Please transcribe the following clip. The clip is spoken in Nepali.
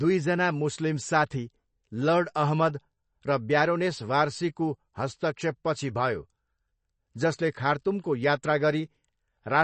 दुईजना मुस्लिम साथी, लर्ड अहमद र ब्यारोनेस वारसीको हस्तक्षेपपछि भयो जसले खार्तुमको यात्रा गरी